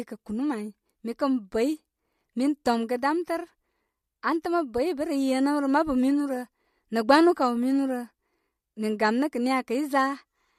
bəykə' kunum ai. Mi kən bəy. Mi tomgə dam tər antəm abəybəbə'rə, yenəmrə, mabu minu rə, nə' gbanu kaw minu rə, min gam nə' kə' niya kəy za,